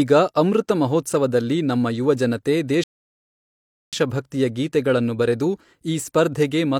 ಈಗ ಅಮೃತ ಮಹೋತ್ಸವದಲ್ಲಿ ನಮ್ಮ ಯುವ ಜನತೆ ದೇಶಭಕ್ತಿಯ ಗೀತೆಗಳನ್ನು ಬರೆದು ಈ ಸ್ಪರ್ಧೆಗೆ